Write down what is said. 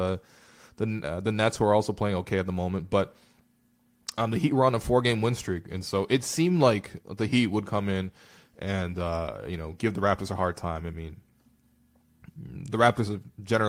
the the uh, the Nets who are also playing okay at the moment, but um, the Heat were on a four game win streak, and so it seemed like the Heat would come in and uh, you know give the Raptors a hard time. I mean, the Raptors have